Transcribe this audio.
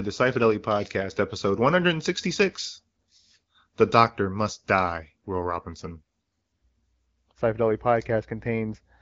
the Sci Fidelity Podcast, episode 166. The Doctor Must Die, Will Robinson. Sci Fidelity Podcast contains